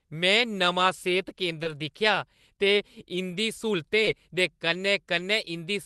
में नमां सेह्‌त केंदर दिक्खेआ ते इंʼदी स्हूलते दे कन्नै-कन्नै इंʼदी